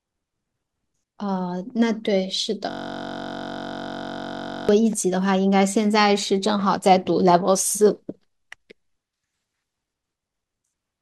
哦，那对，是的，一级的话，应该现在是正好在读 level 四。